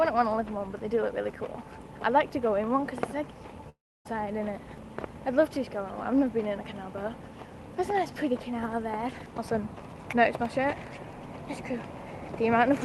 wouldn't want to live in one, but they do look really cool. I'd like to go in one because it's like inside, isn't it? I'd love to just go in one. I've never been in a canal boat. There's a nice pretty canal there. Awesome. notice my shirt. It's cool. The amount of